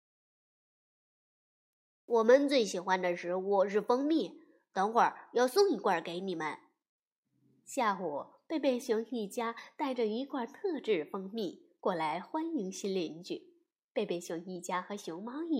哥哥说。我们最喜欢的食物是蜂蜜，等会儿要送一罐给你们。下午，贝贝熊一家带着一罐特制蜂蜜过来欢迎新邻居。贝贝熊一家和熊猫一